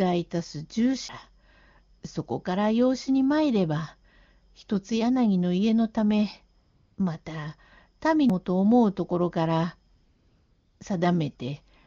戴いす重心らそこから養子に参れば一つ柳の家のためまた民もと思うところから定めて